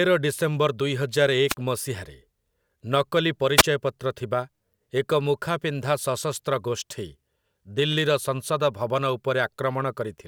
December ଦୁଇହଜାର ଏକ ମସିହାରେ, ନକଲି ପରିଚୟପତ୍ର ଥିବା, ଏକ ମୁଖାପିନ୍ଧା ସଶସ୍ତ୍ର ଗୋଷ୍ଠୀ, ଦିଲ୍ଲୀର ସଂସଦ ଭବନ ଉପରେ ଆକ୍ରମଣ କରିଥିଲେ